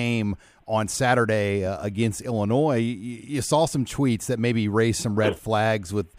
game on Saturday uh, against Illinois, you, you saw some tweets that maybe raised some red flags with